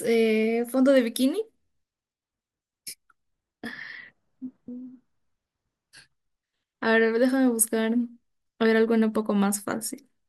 eh, fondo de bikini. A ver, déjame buscar. A ver, algo un poco más fácil.